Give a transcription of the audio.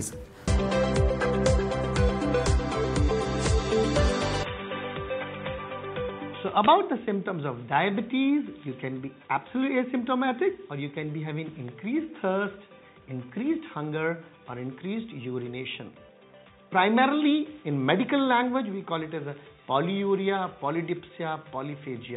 So about the symptoms of diabetes, you can be absolutely asymptomatic or you can be having increased thirst, increased hunger or increased urination. Primarily in medical language, we call it as a polyuria, polydipsia, polyphagia.